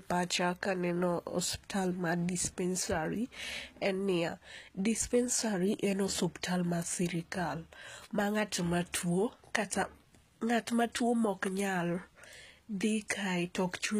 pacha kaneno osuptal mar dispensari, en niya, dispensari en osuptal mar sirikal ma ng'at matuwo kata ng'at matuwo moknyal dhi kae to ok chul